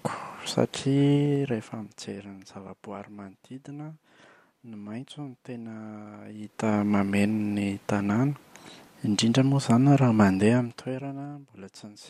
satria rehefa mijery ny zava-boary manodidina an, ny maitso no tena hita mameno ny tanàna. Indrindra moa izany raha mandeha amin’ny toerana mbola tsy